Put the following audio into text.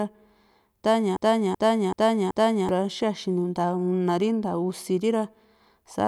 ra ta´ña ra kaxintiu nta una ri nta usi rira sa